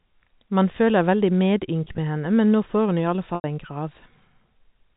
Man føler veldig medynk med henne, men nå får hun i alle fall en grav.